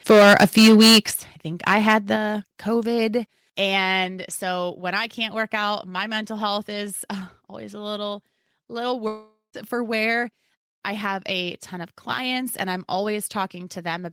for a few weeks. I think I had the COVID. And so when I can't work out, my mental health is uh, always a little little for wear I have a ton of clients and I'm always talking to them